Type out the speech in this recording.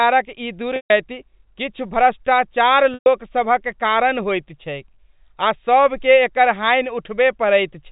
बजारक ई दुर्गति किछु भ्रष्टाचार लोकसभक कारण होइत छैक आ सभकेँ एकर हानि उठबए पड़ैत